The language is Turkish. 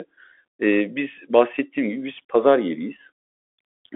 E, biz bahsettiğim gibi biz pazar yeriyiz ve